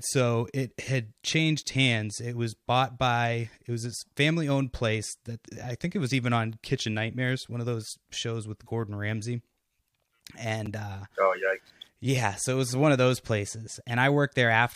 so it had changed hands. It was bought by it was this family owned place that I think it was even on Kitchen Nightmares, one of those shows with Gordon Ramsay. And uh, oh yikes! Yeah, so it was one of those places. And I worked there after